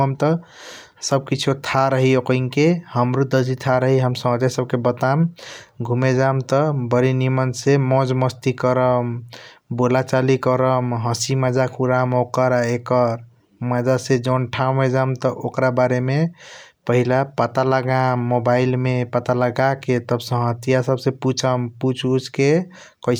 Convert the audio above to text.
घुमम त सब किसीओ थाह रहैया ओकैनके । हाम्रो जतही थाह रही हम संघटिया सब के बताम घूमे जाम त बारी निमन से मोजज़ मस्ती कर्म बोल चली कर्म हसी मजका उद्यम ओकर यकर । मज़ा से जॉन ठाऊ मे जाम त ओकर बरेमे पहिला पता लेम मोईबीले पता लगाके तब संघटिया सब से पुसम पुस उस के